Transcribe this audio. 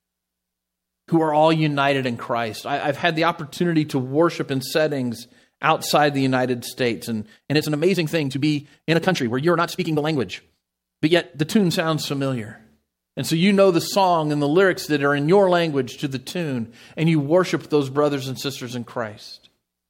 who are all united in Christ. I, have had the opportunity to worship in settings outside the United States, and, and it's an amazing thing to be in a country where you're not speaking the language but yet the tune sounds familiar. And so you know the song and the lyrics that are in your language to the tune, and you worship those brothers and sisters in Christ.